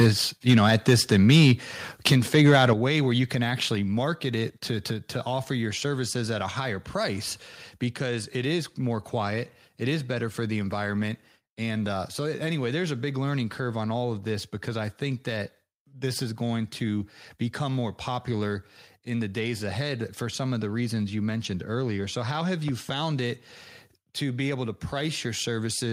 this, you know, at this than me, can figure out a way where you can actually market it to to to offer your services at a higher price because it is more quiet, it is better for the environment. And uh, so anyway, there's a big learning curve on all of this because I think that this is going to become more popular in the days ahead for some of the reasons you mentioned earlier. So, how have you found it to be able to price your services